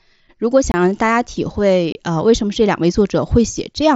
如果想让大家体会，呃，为什么这两位作者会写这样